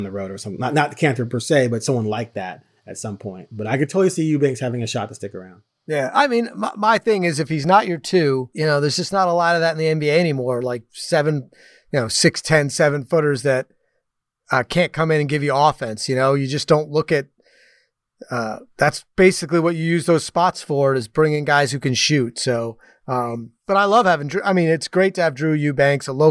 the road or something. Not not Kanter per se, but someone like that at some point. But I could totally see Eubanks having a shot to stick around. Yeah, I mean, my, my, thing is if he's not your two, you know, there's just not a lot of that in the NBA anymore. Like seven, you know, six, ten, seven footers that uh, can't come in and give you offense. You know, you just don't look at. Uh, that's basically what you use those spots for is bringing guys who can shoot. So, um, but I love having Drew. I mean, it's great to have Drew Eubanks, a local